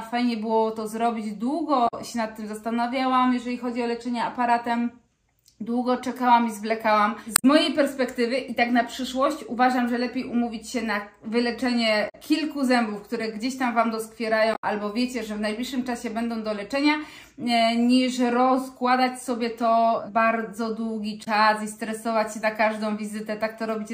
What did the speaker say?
fajnie było to zrobić. Długo się nad tym zastanawiałam, jeżeli chodzi o leczenie aparatem Długo czekałam i zwlekałam. Z mojej perspektywy i tak na przyszłość uważam, że lepiej umówić się na wyleczenie kilku zębów, które gdzieś tam Wam doskwierają albo wiecie, że w najbliższym czasie będą do leczenia, e, niż rozkładać sobie to bardzo długi czas i stresować się na każdą wizytę. Tak to robicie